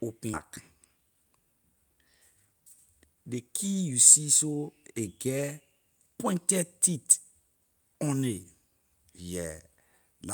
open lock ley key you see so a get pointed teeth on nay yeah la